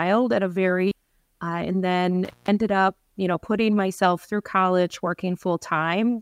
child at a very uh, and then ended up, you know, putting myself through college, working full time